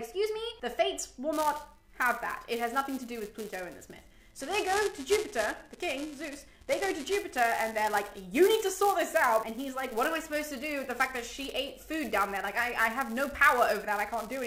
excuse me? The fates will not have that. It has nothing to do with Pluto in this myth. So they go to Jupiter, the king, Zeus, they go to Jupiter and they're like, you need to sort this out. And he's like, what am I supposed to do with the fact that she ate food down there? Like, I, I have no power over that. I can't do